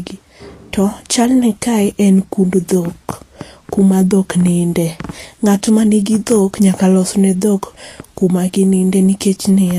To chalni kae en kund dhok kuma dhok ninde.Ng'at manigi dhok nyaka losne ne dhok kuma gininde nikech niya